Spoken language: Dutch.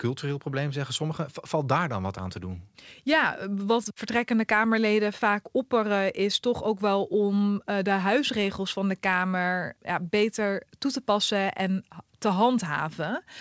cultureel probleem, zeggen sommigen. Valt daar dan wat aan te doen? Ja, wat vertrekkende Kamerleden vaak opperen is toch ook wel om eh, de huisregels van de Kamer beter toe te passen en te handhaven.